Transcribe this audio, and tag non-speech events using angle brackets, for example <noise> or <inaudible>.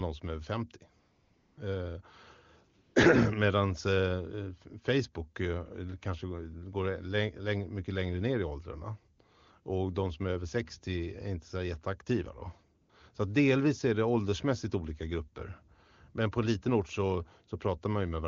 de som är över 50. Eh, <clears throat> Medan Facebook kanske går läng mycket längre ner i åldrarna. Och de som är över 60 är inte så jätteaktiva då. Så delvis är det åldersmässigt olika grupper. Men på en liten ort så, så pratar man ju med